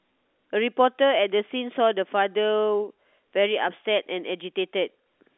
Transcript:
a reporter at the scene saw the father very upset and agitated